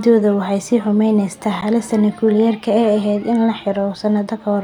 tagistooda waxay sii xumaynaysaa halista Nukliyeerka ee ay ahayd in la xalliyo sannado ka hor.